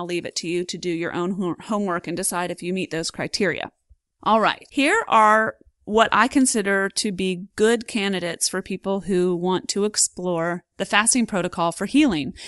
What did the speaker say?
leave it to you to do your own homework and decide if you meet those criteria. All right, here are what I consider to be good candidates for people who want to explore the fasting protocol for healing.